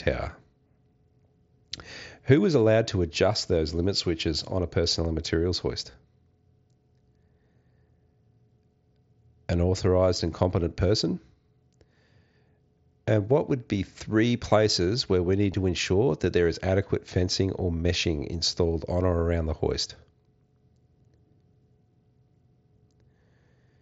tower. Who was allowed to adjust those limit switches on a personal and materials hoist? an authorized and competent person? And what would be three places where we need to ensure that there is adequate fencing or meshing installed on or around the hoist?